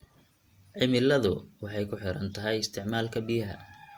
Cimiladu waxay ku xiran tahay isticmaalka biyaha.